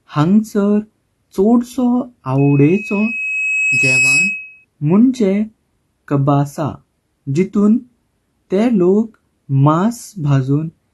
हंगसर छोडसो आव्देचो। जेवन मुझ्हे कबसा जिपुन तेह लोक मांस भजून